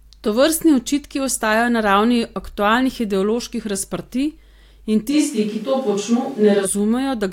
Tovrstni očitki ostajajo na ravni aktualnih ideoloških razprtij in tisti, ki to počno, ne razumejo, da